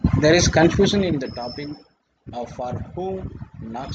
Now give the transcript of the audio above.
There is confusion in the topic of for whom Knoxville